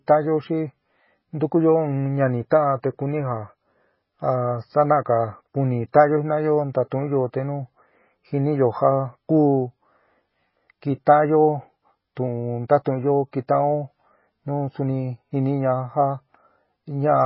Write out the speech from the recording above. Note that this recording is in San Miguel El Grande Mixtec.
kitanyo xi ntukuyo in ñani ta'án te kuni ja a sana'aga kuni ta'anyo jina'ayo, natuúnyo te nu jiniyo ja ku keta'anyo tu'ún ntatunyo ketaán'o nu suni jiniña ja ñaa